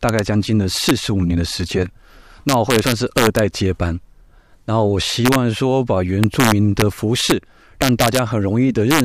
大概将近了四十五年的时间。那我会算是二代接班，然后我希望说，把原住民的服饰让大家很容易的认